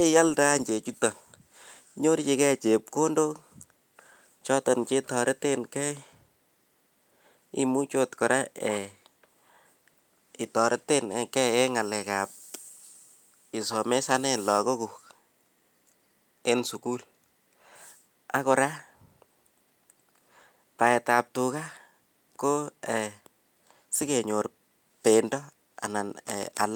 yegaiyalda any chechuton inyorchigee chepkondook choton chetoretengee, imuche oot mora itoreten gee en ngaleek ab isomosanen lagook guuk en sugul, ak kora baet ab tuga ko eeh sigenyoor bendo anan alaak